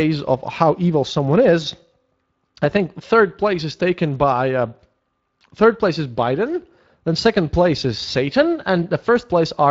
phase of how evil someone is, I think third place is taken by uh, third place is Biden, then second place is Satan, and the first place are